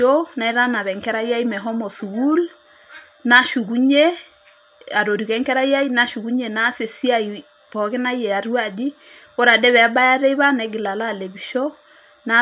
naitanap enkerai ai meshomo sukuul, nashukunye, atoriko enkerai ai, nashukunye naas esiai pookin ai eatua aji. Ore ade pebaya teipa, naigil ala alepisho,